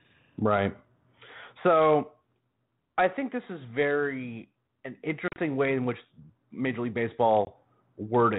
Right. So I think this is very an interesting way in which Major League Baseball worded